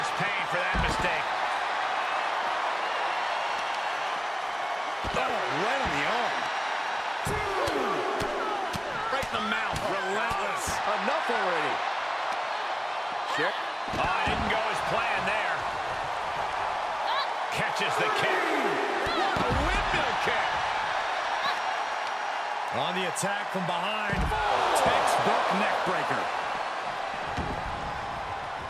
pain for that mistake. Oh, right on the arm. Right in the mouth. Relentless. Enough already. Check. Oh, it didn't go as planned there. Catches the kick. What a windmill kick. On the attack from behind. Textbook neckbreaker.